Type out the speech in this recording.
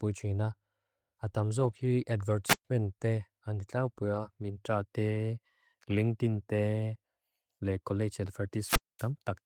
tʃina. A tamzok hî advertisement te a nidlaupui a min tʃate lingtin te le kolej advertisement tam takte